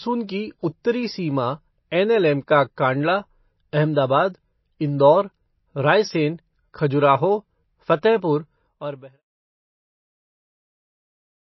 की उत्तरी सीमा एनएलएम का कांडला, अहमदाबाद, इंदौर, रायसेन, खजुराहो, फतेहपुर और बहराइच से होकर गुजरना जारी है।